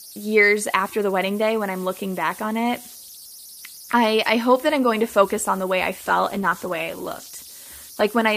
years after the wedding day when I'm looking back on it, I, I hope that I'm going to focus on the way I felt and not the way I looked. Like when I